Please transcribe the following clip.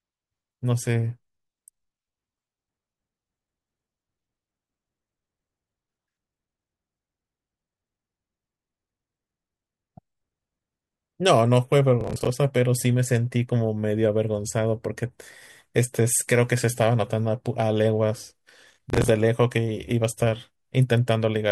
No sé. No, no fue vergonzosa, pero sí me sentí como medio avergonzado porque este es- creo que se estaba notando a, pu- a leguas desde lejos que iba a estar intentando ligar